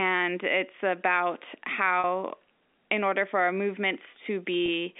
And it's about how, in order for our movements to be